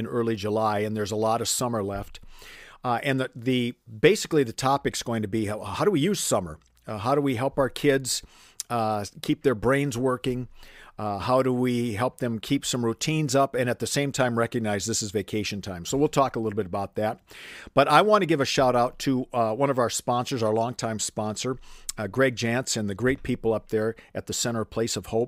early July, and there's a lot of summer left. Uh, and the, the basically the topic's going to be how, how do we use summer uh, how do we help our kids uh, keep their brains working? Uh, how do we help them keep some routines up and at the same time recognize this is vacation time? So we'll talk a little bit about that. But I want to give a shout out to uh, one of our sponsors, our longtime sponsor, uh, Greg Jantz, and the great people up there at the Center Place of Hope.